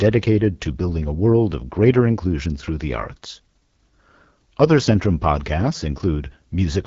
dedicated to building a world of greater inclusion through the arts. Other Centrum podcasts include music